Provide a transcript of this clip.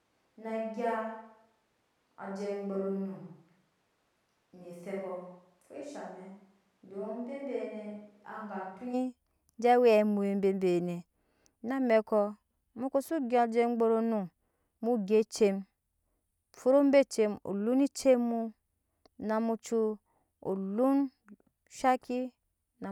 na gya ajei gbururunum ne efepɔ doni bebe nɛ aga tonyi je we amai bebe nɛ na amɛkɔ muko si gya ajei gbrurunum mu gya ecem fut obai ecem lon ecem mu namu cu olon shaki